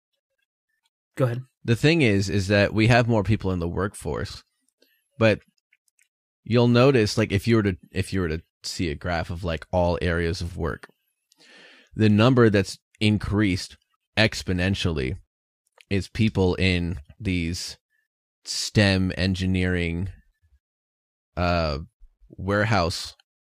go ahead. The thing is, is that we have more people in the workforce, but you'll notice, like if you were to if you were to see a graph of like all areas of work. The number that's increased exponentially is people in these STEM engineering uh, warehouse